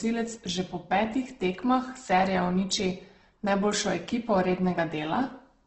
nosilec že po petih tekmah serije uniči najboljšo ekipo rednega dela!